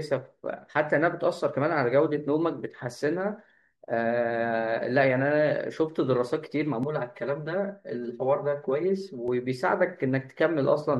ف- حتى إنها بتأثر كمان على جودة نومك بتحسنها آه لا يعني أنا شفت دراسات كتير معمولة على الكلام ده الحوار ده كويس وبيساعدك إنك تكمل أصلا